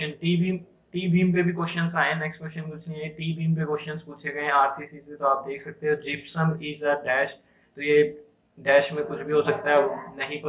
T beam T beam पे भी question आए नेक्स्ट क्वेश्चन कुछ नहीं टी बीम पे क्वेश्चन पूछे गए आरसीसी से तो आप देख सकते हो जिप्सम इज अ डैश तो ये डैश में कुछ भी हो सकता है नहीं